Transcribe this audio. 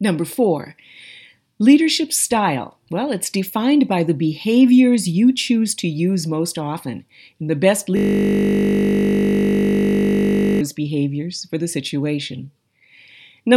Number four, Leadership style. Well, it's defined by the behaviors you choose to use most often. And the best those behaviors for the situation.